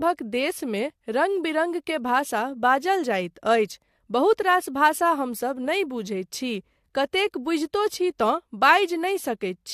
देशमे रङ्ग बिरङ्ग के भाषा बाजल जाइत अछि, बहुत रास भाषा हमसब नहि बुझैत छी, कतेक बुझितो छी तँ बाजि नहि सकैत